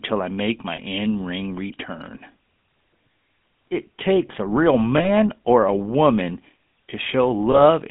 until I make my in ring return. It takes a real man or a woman to show love